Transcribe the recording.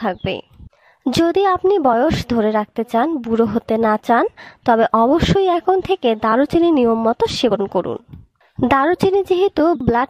থাকবে যদি আপনি বয়স ধরে রাখতে চান বুড়ো হতে না চান তবে অবশ্যই এখন থেকে দারুচিনি নিয়ম মতো সেবন করুন দারুচিনি যেহেতু ব্লাড